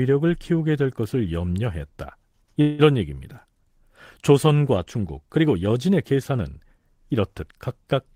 세력을 키우게 될 것을 염려했다. 이런 얘기입니다. 조선과 중국 그리고 여진의 계산은 이렇듯 각각